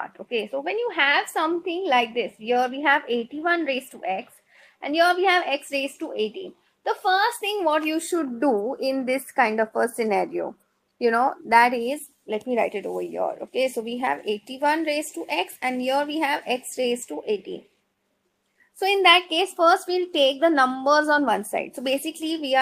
Okay, so when you have something like this, here we have 81 raised to x and here we have x raised to 18. The first thing what you should do in this kind of a scenario, you know, that is, let me write it over here. Okay, so we have 81 raised to x and here we have x raised to 18. So in that case, first we'll take the numbers on one side. So basically we